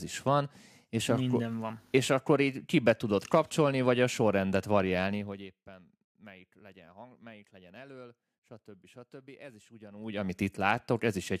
is van. És Minden akkor, Minden van. És akkor így be tudod kapcsolni, vagy a sorrendet variálni, hogy éppen melyik legyen, hang, melyik legyen elől, stb. stb. Ez is ugyanúgy, amit itt láttok, ez is egy